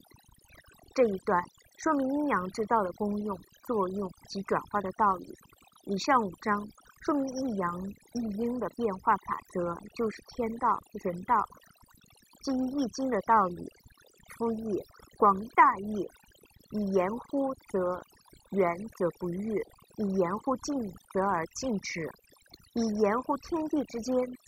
这一段说明阴阳之道的功用、作用及转化的道理。以上五章说明一阳一阴的变化法则，就是天道、人道。基于《易经》的道理，夫易广义大义，以言乎则远，则不欲，以言乎近，则而近之。以言乎天地之间，